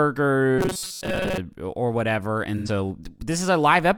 Sandburgers uh, or whatever. And so this is a live